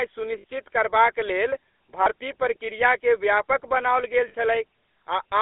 सुनिश्चित करबाक लेल भर्ती प्रक्रियाकेँ व्यापक बनाओल गेल छलैक आ